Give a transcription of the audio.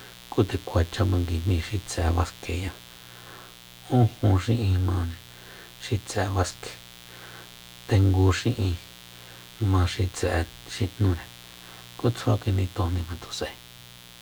Ku nde kuacha manguijni xi tse'e baskeya ún jun xi'in majni xi tse'e baske tengu xi'in ma xi tse'e xi jnúre ku tsjua kinitonjni ngatus'ae